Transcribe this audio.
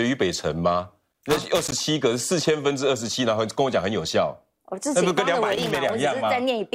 于北辰吗？那二十七个是四千分之二十七，然后跟我讲很有效，那不跟两百亿没两样吗？你再念一遍，